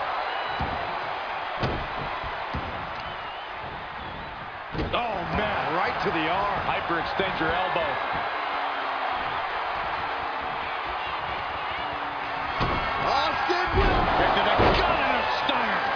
Oh, man, right to the arm. Hyperextend your elbow.